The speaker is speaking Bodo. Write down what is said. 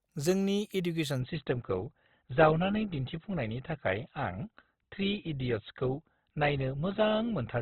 जोंनि एडुकेसन सिस्टेमखौ जावनानै दिन्थिफुंनायनि थाखाय आं "3 इडियट्स"खौ नायनो मोजां